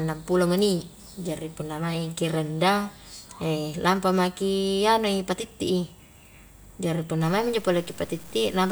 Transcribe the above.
Annang pulo meni', jari punna maeng ki rendam, lampa maki anui, patitti i, jari punna maengmi injo pole ki patitti, nampa